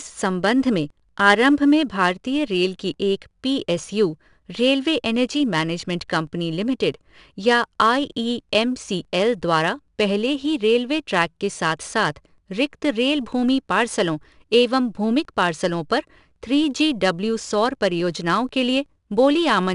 संबंध में आरंभ में भारतीय रेल की एक P S U, railway energy management company limited या I E M C L द्वारा पहले ही रेलवे ट्रैक के साथ साथ रिक्त रेल भूमि पार्सलों एवं भूमिक पार्सलों पर थ्री जी डब्ल्यू सौर परियोजनाओं के लिए बोली